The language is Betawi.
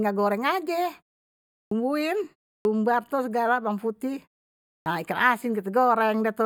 tinggal goreng aja bumbuin, tumbar tuh segala, bawang putih nah ikan asin kite goreng deh tuh